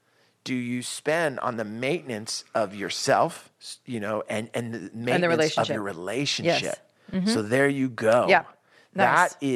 do you spend on the maintenance of yourself, you know, and, and the maintenance and the relationship. of your relationship? Yes. Mm-hmm. So there you go. Yeah. Nice. That